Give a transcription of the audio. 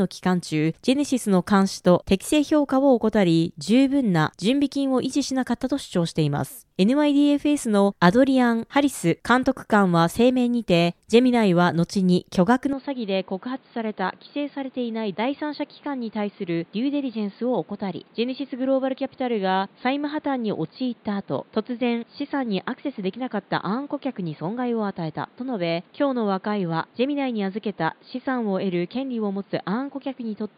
の期間中、ジェネシスの監視と適正評価を怠り、十分な準備金を維持しなかったと主張しています。NYDFS のアドリアン・ハリス監督官は声明にて、ジェミナイは後に巨額の詐欺で告発された規制定されていない第三者機関に対するデューデリジェンスを怠り、ジェネシスグローバルキャピタルが債務破綻に陥った後、突然資産にアクセスできなかったアーン顧客に損害を与えたと述べ、今日の和解はジェミナイに預けた資産を得る権利を持つアーン顧客にとっ